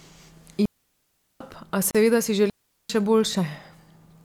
slab, a seveda si želim še boljše.